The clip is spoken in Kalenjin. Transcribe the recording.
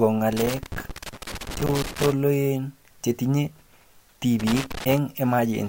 ng'alek cheotoleen chetinye tibiik eng emergencies